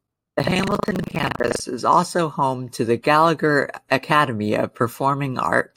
The Hamilton campus is also home to the Gallagher Academy of Performing Arts.